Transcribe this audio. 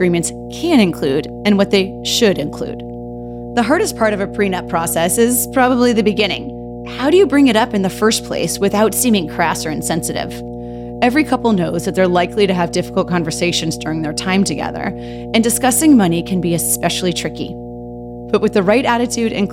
agreements can include and what they should include. The hardest part of a prenup process is probably the beginning. How do you bring it up in the first place without seeming crass or insensitive? Every couple knows that they're likely to have difficult conversations during their time together, and discussing money can be especially tricky. But with the right attitude and